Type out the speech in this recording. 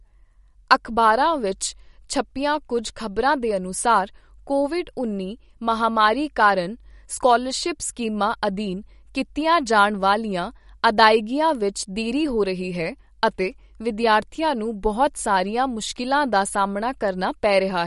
ਅਖ਼ਬਾਰਾਂ ਵਿੱਚ ਛਪੀਆਂ ਕੁੱਝ ਖ਼ਬਰਾਂ ਦੇ ਅਨੁਸਾਰ ਕੋਵਿਡ ਉੱਨੀ ਮਹਾਮਾਰੀ ਕਾਰਨ ਸਕਾਲਰਸ਼ਿਪ ਸਕੀਮਾਂ ਅਧੀਨ ਕੀਤੀਆਂ ਜਾਣ ਵਾਲੀਆਂ ਅਦਾਇਗੀਆਂ ਵਿੱਚ ਦੇਰੀ ਹੋ ਰਹੀ ਹੈ ਅਤੇ ਵਿਦਿਆਰਥੀਆਂ ਨੂੰ ਬਹੁਤ ਸਾਰੀਆਂ ਮੁਸ਼ਕਿਲਾਂ ਦਾ ਸਾਹਮਣਾ ਕਰਨਾ ਪੈ ਰਿਹਾ